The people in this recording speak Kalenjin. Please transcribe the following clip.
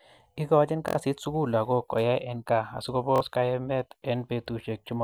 Igochin kasit sugul lagok koyai en kaa asikopos kayemet en petushek